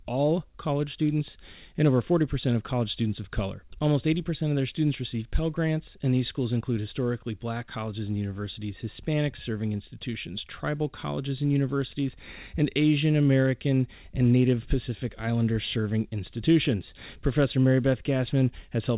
all college students and over 40% of college students of color. Almost 80% of their students receive Pell Grants, and these schools include historically black colleges and universities, Hispanic serving institutions, tribal colleges and universities, and Asian American and Native Pacific Islander serving institutions. Professor Marybeth Gasman has helped